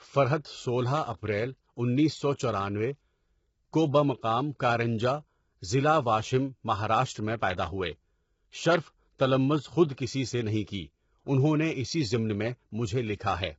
فرحتؔ سولہ ؍ اپریل انیس سو چورانوے؁ کو بمقام کارنجہ ضلع واشم مہاراشٹر میں پیدا ہوئے شرف تلمذ خود کسی سے نہیں کی انہوں نے اسی ضمن میں مجھے لکھا ہے.